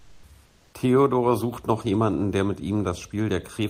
Theodor sucht noch jemanden, der mit ihm das Spiel der